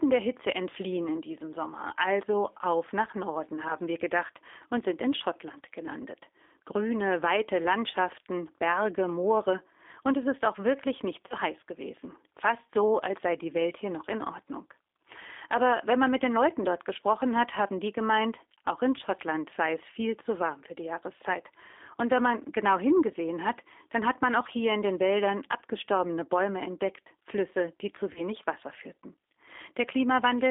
der Hitze entfliehen in diesem Sommer, also auf nach Norden haben wir gedacht und sind in Schottland gelandet. Grüne, weite Landschaften, Berge, Moore, und es ist auch wirklich nicht so heiß gewesen. Fast so, als sei die Welt hier noch in Ordnung. Aber wenn man mit den Leuten dort gesprochen hat, haben die gemeint, auch in Schottland sei es viel zu warm für die Jahreszeit. Und wenn man genau hingesehen hat, dann hat man auch hier in den Wäldern abgestorbene Bäume entdeckt, Flüsse, die zu wenig Wasser führten. Der Klimawandel